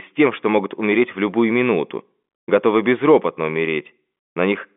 с тем, что могут умереть в любую минуту, готовы безропотно умереть. На них